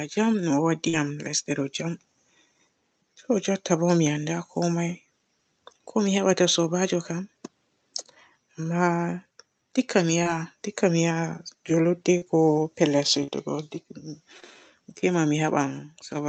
jam, no o waddi am lesde ɗo jam. To jutta bo mi annda komoy, ko mi hebata soobaju kam? Tsm - Amma dikka mi ya-dikka mi ya juulurde ko pellel sewtugo dik-te ma mi heban soobaju